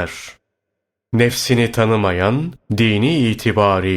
Nefsini tanımayan dini itibariyle